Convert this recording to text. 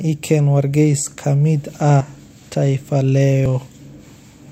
ii ken wargeys kamid ahh taifa leo